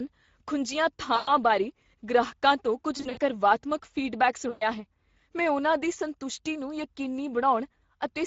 ਖੁੰਝੀਆਂ ਥਾਵਾਂ ਬਾਰੇ ਗ੍ਰਾਹਕਾਂ ਤੋਂ ਕੁੱਝ ਨਕਰਵਾਤਮਕ ਫੀਡਬੈਕ ਸੁਣਿਆ ਹੈ। ਮੈਂ ਉਹਨਾਂ ਦੀ ਸੰਤੁਸ਼ਟੀ ਨੂੰ ਯਕੀਨੀ ਬਣਾਉਣ ਅਤੇ